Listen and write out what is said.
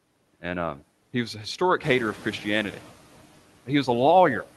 and uh, he was a historic hater of Christianity. He was a lawyer.